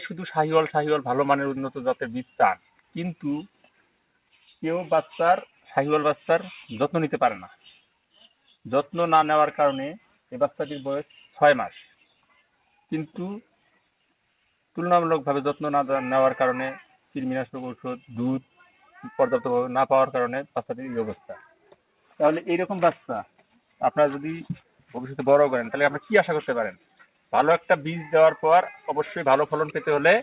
শুধু শাহিওয়াল শাহিওয়াল ভালো মানের উন্নত জাতের বীজ চান কিন্তু কেউ বাচ্চার শাহিওয়াল বাচ্চার যত্ন নিতে পারে না যত্ন না নেওয়ার কারণে এই বাচ্চাটির বয়স ছয় মাস কিন্তু তুলনামূলকভাবে যত্ন না নেওয়ার কারণে কৃমিনাশক ঔষধ দুধ পর্যাপ্ত না পাওয়ার কারণে বাচ্চাটির এই অবস্থা তাহলে এইরকম বাচ্চা আপনারা যদি ভবিষ্যতে বড় করেন তাহলে আপনারা কি আশা করতে পারেন ভালো একটা বীজ দেওয়ার পর অবশ্যই ভালো ফলন পেতে হলে